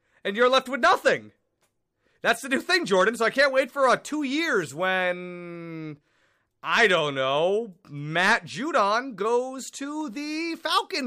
and you're left with nothing. That's the new thing, Jordan. So I can't wait for uh, two years when I don't know, Matt Judon goes to the Falcons